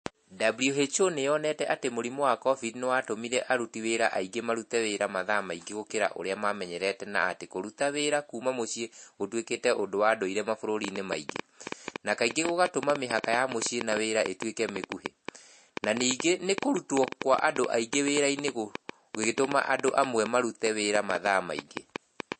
WHO nĩ yonete atĩ mũrimũ wa cobidi nĩ watũmire aruti wĩra aingĩ marute wĩra mathaa maingĩ gũkĩra ũrĩa maamenyerete na atĩ Kuruta wĩra kuma mũcie gũtuĩkĩte ũndũ wa ndũire mabũrũri-inĩ maingĩ, na kaingĩ gũgatũma mĩhaka ya mũciĩ na wĩra ĩtuĩke mĩhũthũ", na ningĩ nĩ kũrutwo kwa andũ aingĩ wĩra-inĩ gũgĩtũma andũ amwe marute wĩra mathaa maingĩ.